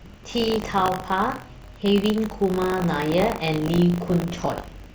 Tee Tua Ba Hri Kumar Nair and Lee Khoon Choy